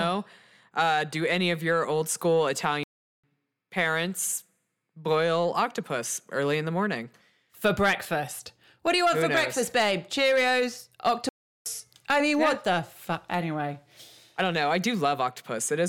know. Uh, do any of your old school Italian parents boil octopus early in the morning? For breakfast. What do you want Who for knows? breakfast, babe? Cheerios, octopus. I mean, yeah. what the fuck? Anyway. I don't know. I do love octopus. It is